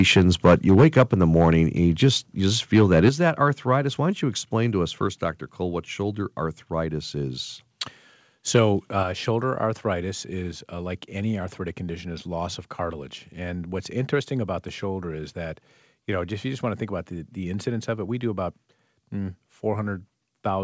but you wake up in the morning and you just you just feel that. Is that arthritis? Why don't you explain to us first, Dr. Cole, what shoulder arthritis is? So, uh, shoulder arthritis is uh, like any arthritic condition is loss of cartilage. And what's interesting about the shoulder is that, you know, just you just want to think about the the incidence of it. We do about mm, 400